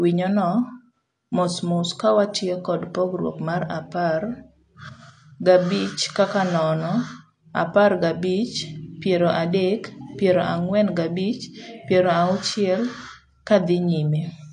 winyono mosmoskawatiyo kod pogruok mar apar gabichkaka nono, apar gabich, piero adek, piero ang'wen gabich, piero auchiel kadhi nyime.